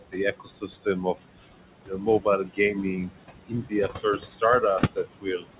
the ecosystem of you know mobile gaming India first startups that will